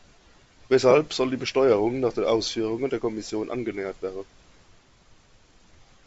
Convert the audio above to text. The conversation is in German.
Weshalb soll die Besteuerung nach den Ausführungen der Kommission angenähert werden?